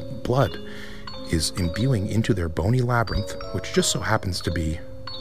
blood is imbuing into their bony labyrinth, which just so happens to be